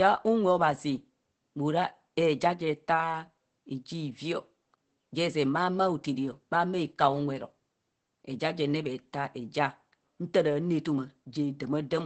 unwe obhazi mora eja je tag ji ivio je zeng oman otheres bha ma kaha unwe, eja jone mee taa eja ntara nu etama je damaadamo